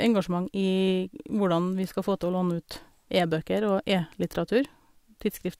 engasjement i hvordan vi skal få til å låne ut e-bøker og e-litteratur, tidsskrifter.